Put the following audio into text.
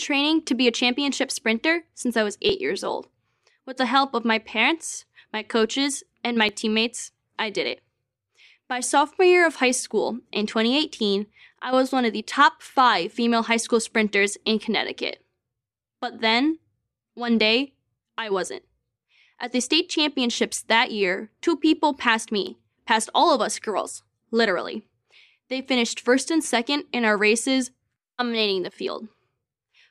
training to be a championship sprinter since I was eight years old. With the help of my parents, my coaches, and my teammates, I did it. By sophomore year of high school in 2018, I was one of the top five female high school sprinters in Connecticut. But then, one day, I wasn't. At the state championships that year, two people passed me, passed all of us girls, literally. They finished first and second in our races, dominating the field.